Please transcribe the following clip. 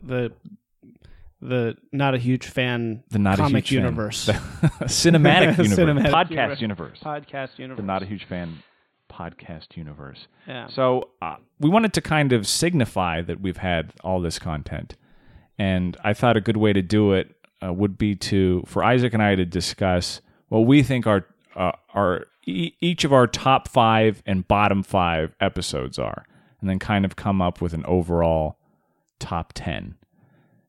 the, the, the not a huge fan. The not comic a huge universe. Fan. cinematic universe. cinematic podcast universe. universe. Podcast universe. The not a huge fan podcast universe. Yeah. So uh, we wanted to kind of signify that we've had all this content, and I thought a good way to do it uh, would be to for Isaac and I to discuss what we think are uh, are e- each of our top five and bottom five episodes are, and then kind of come up with an overall top 10